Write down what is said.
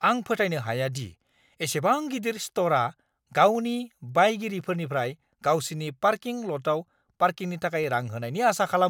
आं फोथायनो हाया दि एसेबां गिदिर स्ट'रआ गावनि बायगिरिफोरनिफ्राय गावसिनि पार्किं ल'टआव पार्किंनि थाखाय रां होनायनि आसा खालामो!